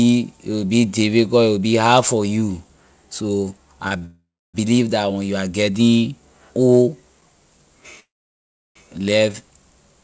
be it will be difficult it will be hard for you. so I believe that when you are getting old life